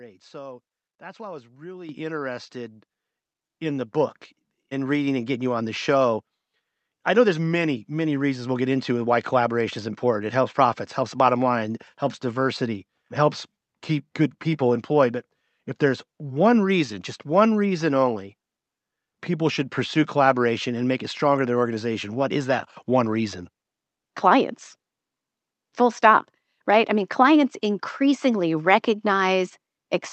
So that's why I was really interested in the book and reading and getting you on the show. I know there's many, many reasons we'll get into why collaboration is important. It helps profits, helps the bottom line, helps diversity, helps keep good people employed. But if there's one reason, just one reason only, people should pursue collaboration and make it stronger their organization, what is that one reason? clients. Full stop, right? I mean, clients increasingly recognize,